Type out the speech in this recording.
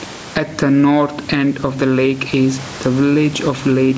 At the north end of the lake is the village of Lady's